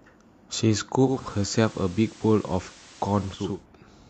she is scooped herself A big bowl of Corn Soup